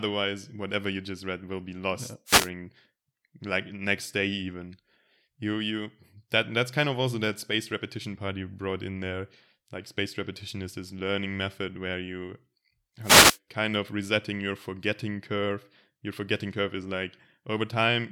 otherwise whatever you just read will be lost yeah. during like next day even you you that that's kind of also that space repetition part you brought in there like space repetition is this learning method where you are like kind of resetting your forgetting curve your forgetting curve is like over time